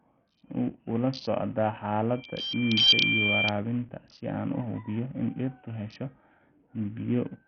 ula socdaa xaaladda ciidda iyo waraabinta, si aan u hubiyo in dhirtu hesho biyo